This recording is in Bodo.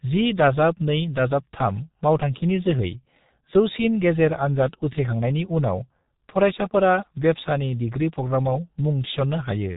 10+2+3 मावथांखिनि जोहै, जौसिन गेजेर आन्जाद उथ्रिखांनायनि उनाव, फरायसाफोरा बेब्सानि डिग्री प्रग्रामआव मुं थिसननो हायो।